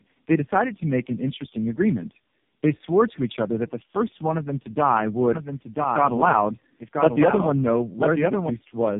they decided to make an interesting agreement. They swore to each other that the first one of them to die would, if God allowed, let the other one know where the deceased was